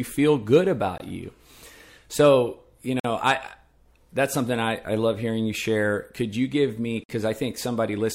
feel good about you. So, you know, I that's something I, I love hearing you share. Could you give me because I think somebody